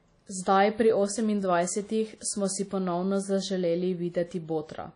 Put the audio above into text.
Zdaj, pri osemindvajsetih, smo si ponovno zaželeli videti botra.